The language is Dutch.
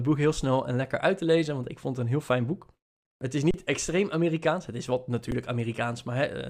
boek heel snel en lekker uit te lezen, want ik vond het een heel fijn boek. Het is niet extreem Amerikaans, het is wat natuurlijk Amerikaans, maar hè, eh,